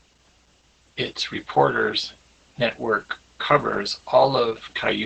Its reporters network covers all of